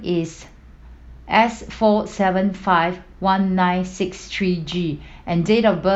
is S four seven five one nine six three G and date of